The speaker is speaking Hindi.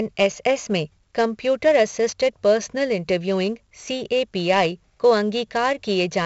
एन एस एस में computer assisted personal interviewing C A P I को अंगीकार किये